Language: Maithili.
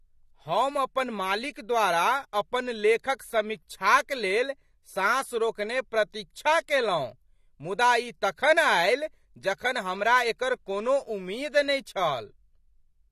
हम अपन मालिक द्वारा अपन लेखक समीक्षाक लेल साँस रोकने प्रतीक्षा कयलहुँ, मुदा ई तखन आयल जखन हमरा एकर कोनो उमेद नहि छल।